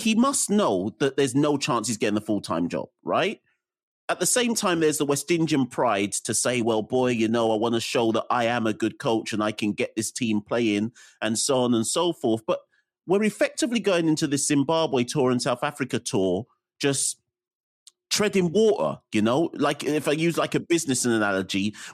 he must know that there's no chance he's getting the full time job, right? at the same time, there's the West Indian pride to say, well, boy, you know, I want to show that I am a good coach and I can get this team playing and so on and so forth. But we're effectively going into this Zimbabwe tour and South Africa tour just treading water, you know? Like if I use like a business analogy,